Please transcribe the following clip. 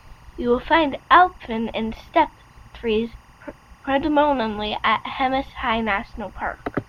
You will find alpine and steppe trees predominantly at Hemis High National Park.